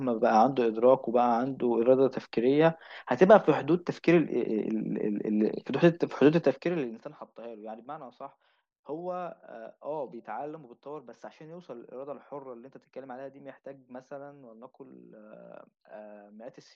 بقى عنده ادراك وبقى عنده اراده تفكيريه هتبقى في حدود تفكير ال ال ال ال في حدود في حدود التفكير اللي الانسان حطها له يعني بمعنى صح هو اه آه، بيتعلم وبيتطور بس عشان يوصل للإرادة الحرة اللي انت بتتكلم عليها دي محتاج مثلا ولنقل آه، آه، مئات